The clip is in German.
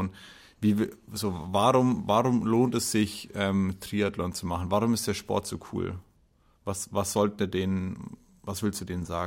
Wie, so, warum, warum lohnt es sich, ähm, Triathlon zu machen? Warum ist der Sport so cool? Was, was sollte denen, was willst du denen sagen?